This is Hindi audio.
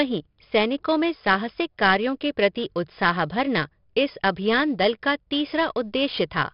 वहीं, सैनिकों में साहसिक कार्यों के प्रति उत्साह भरना इस अभियान दल का तीसरा उद्देश्य था।